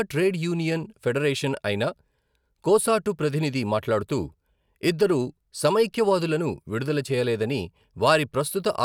trade union federation అయిన COSATU ప్రతినిధి మాట్లాడుతూ, ఇద్దరు సమైక్యవాదులను విడుదల చేయలేదని, వారి ప్రస్తుత